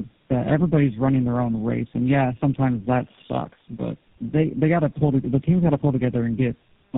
that everybody's running their own race, and yeah, sometimes that sucks, but they they got to pull the teams got to pull together and get